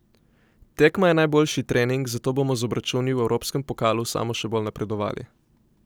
Tekma je najboljši trening, zato bomo z obračuni v evropskem pokalu samo še bolj napredovali.